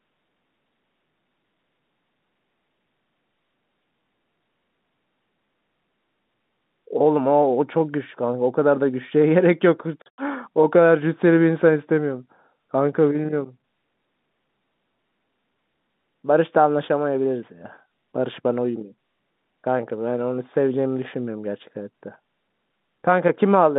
Oğlum o, o çok güçlü kanka. O kadar da güçlüye gerek yok. O kadar cüsseli bir insan istemiyorum. Kanka bilmiyorum. Barış'la anlaşamayabiliriz ya. Barış bana uymuyor. Kanka ben onu seveceğimi düşünmüyorum gerçekten. Kanka kimi alırım